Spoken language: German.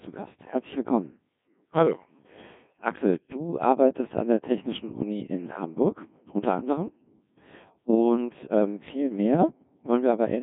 zu Gast. Herzlich willkommen. Hallo. Axel, du arbeitest an der Technischen Uni in Hamburg unter anderem. Und ähm, viel mehr wollen wir aber ehrlich